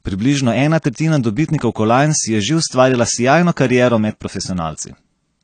Približno ena tretjina dobitnikov kolajn si je že ustvarila sijajno kariero med profesionalci.